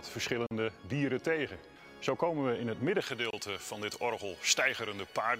verschillende dieren tegen. Zo komen we in het middengedeelte van dit orgel stijgerende paarden